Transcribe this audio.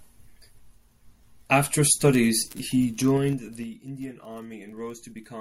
After studies he joined the Indian Army and rose to become